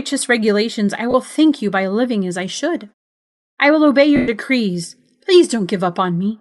righteous regulations, I will thank you by living as I should. I will obey your decrees Please don't give up on me.